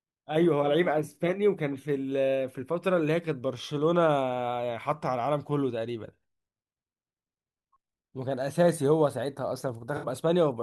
ايوه هو لعيب اسباني وكان في ال- في الفترة اللي هي كانت برشلونة حاطة على العالم كله تقريبا وكان اساسي هو ساعتها اصلا في منتخب اسبانيا وفي